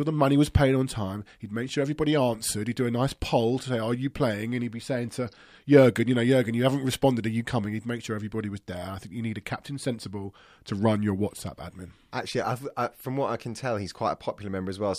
the money was paid on time. He'd make sure everybody answered. He'd do a nice poll to say, Are you playing? And he'd be saying to Jurgen, You know, Jurgen, you haven't responded. Are you coming? He'd make sure everybody was there. I think you need a captain sensible to run your WhatsApp admin. Actually, I, from what I can tell, he's quite a popular member as well.